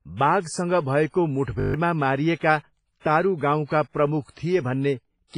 बाघसँग भएको मुठभेडमा मारिएका तारु गाउँका प्रमुख थिए भन्ने